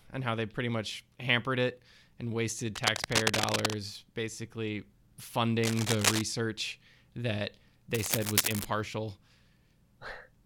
and how they pretty much hampered it and wasted taxpayer dollars basically funding the research that they said was impartial.